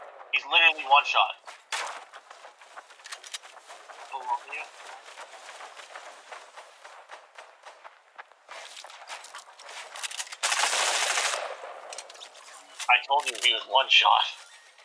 He's literally one shot. I told you he was one shot.